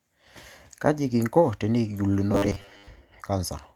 How can we fight against cancer?